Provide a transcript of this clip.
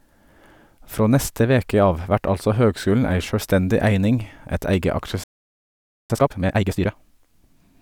Frå neste veke av vert altså høgskulen ei sjølvstendig eining, eit eige aksjeselskap med eige styre.